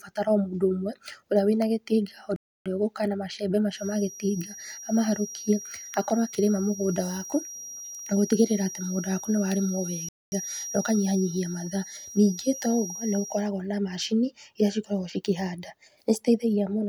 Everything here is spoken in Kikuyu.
ũgũbatara o mũndũ ũmwe ũrĩa wĩna gĩtinga, ũrĩa ũgũka na macembe macio ma gĩtinga, amaharũkie, akorwo akĩrĩma mũgũnda waku na gũtigĩrĩra atĩ mũgũnda wakũ nĩ warĩmwo wega, na ũkanyihanyihia mathaa. Nĩngĩ to ũguo, nĩ gũkoragwo na macini, iria cikoragwo cikĩhanda. Nĩ citeithagia mũno